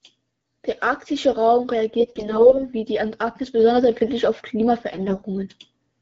Der arktische Raum reagiert genau wie die Antarktis besonders empfindlich auf Klimaveränderungen.